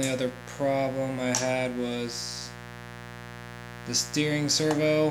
other problem I had was the steering servo